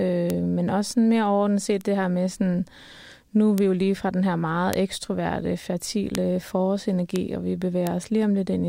Øh, men også sådan mere overordnet set det her med sådan, nu er vi jo lige fra den her meget ekstroverte, fertile forårsenergi, og vi bevæger os lige om lidt ind